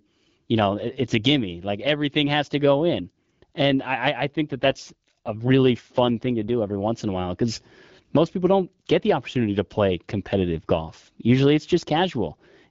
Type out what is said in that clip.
you know it's a gimme. Like everything has to go in, and I, I think that that's a really fun thing to do every once in a while because most people don't get the opportunity to play competitive golf. Usually it's just casual.